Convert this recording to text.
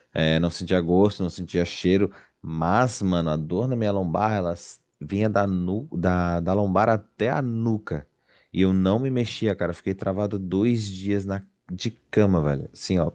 É, não sentia gosto, não sentia cheiro, mas, mano, a dor na minha lombar, ela s- vinha da, nu da, da lombar até a nuca. E eu não me mexia, cara. Fiquei travado dois dias na, de cama, velho. Assim, ó,